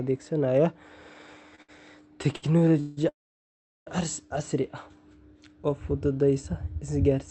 adeegsanaya tiknoolajiyad casri ah oo fududeysa isgaarsiinta